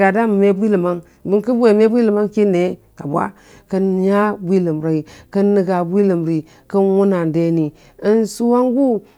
nənga da mə me bwiləmang, bərəki bwe me bwiləmang ki ne ka bwa, kən nyu bwi ləmmi, kən nənga bwiləmri, kən wʊna deni, sʊwangto